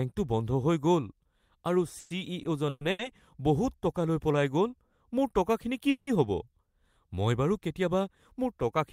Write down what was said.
বেংকটো বন্ধ হৈ গ’ল আৰু চি. ই. অ'.জনে বহুত টকা লৈ পলাই গ’ল মোৰ টকাখিনি কি হ’ব? মই বাৰু কেতিয়াবা মোৰ টকাখিনি